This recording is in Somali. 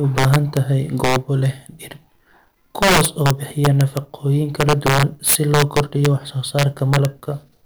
u baahan tahay goobo leh dhir kuwaas oo bixiya nafaqooyin kala duwan si loo kordhiyo wax soo saarka malabka.